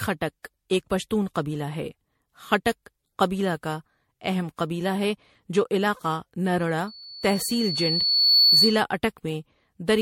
خٹک ایک پشتون قبیلہ ہے، خٹک قبیلہ کا اہم قبیلہ ہے جو علاقہ نرڑہ، تحصیل جنڈ، ضلع اٹک میں